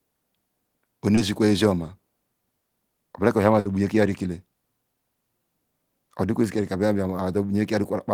onezikwai ezi oma obulelah aju ogba yekiyera ekile odukweme izibere ika mazugba nyekiri ayi kparuagwa